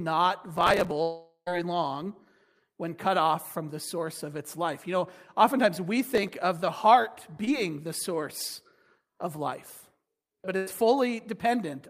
not viable very long when cut off from the source of its life. You know, oftentimes we think of the heart being the source of life, but it's fully dependent